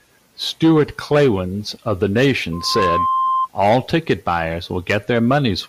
Stuart Klawans of The Nation said, All ticket buyers will get their money's